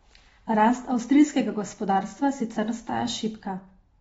Rast avstrijskega gospodarstva sicer ostaja šibka.